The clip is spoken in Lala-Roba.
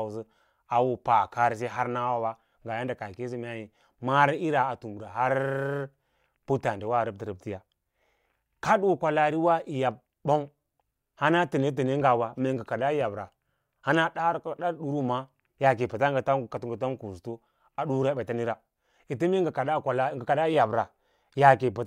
kausa awa pa kareseya nawawa kaah yi keea mee mara ir a tura har puttaddiws a rab rabtaya kadoo kwalaar wayi yab bong hana tane ngawa mee ng kadaa yabra hana ngawa mee nga kadaa yab rah ana dasudurm ma yaake yi pats yiti nga tom kubsutu a dura bets mira ete me nga kadas kwalaari nga kadaa yab ra yaakeyi pata